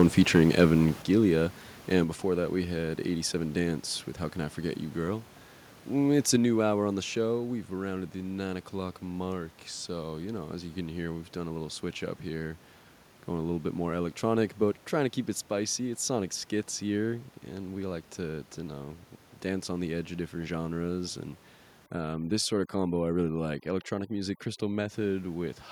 featuring Evan Gilia. And before that, we had 87 Dance with How Can I Forget You Girl. Mm, it's a new hour on the show. We've rounded the 9 o'clock mark. So, you know, as you can hear, we've done a little switch up here. Going a little bit more electronic, but trying to keep it spicy. It's Sonic Schitz here, and we like to, to you know, dance on the edge of different genres and um, this sort of combo I really like. Electronic music Crystal Method with